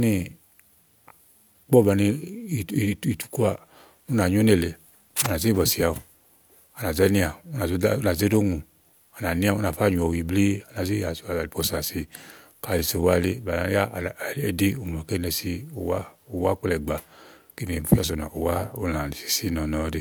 ani. Ígbɔ ɔwɛ bàni ìtù kɔà ù ná nyo nelée, ù nà zé ye bɔ̀si aɖu à nà nià ùnà ze ɖe ùŋù, à nà níà ù nà zànyù ɔmi blìì. À nà zì hià posà si. Kàa èɖe si ùwà elì yà éɖi úŋò màa ɖèe ùwà, ùwàkplaɛ̀ gba. Kini ɔmi fià sò nìà ùwà ùlã nìsisì nɔ̀nɔ ɔ̀ɖi.